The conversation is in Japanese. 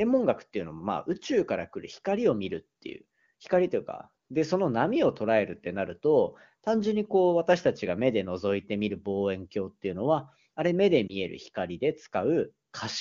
天文学っていうのもまあ宇宙から来る光を見るっていう光というかでその波を捉えるってなると単純にこう私たちが目で覗いて見る望遠鏡っていうのはあれ目で見える光で使う可視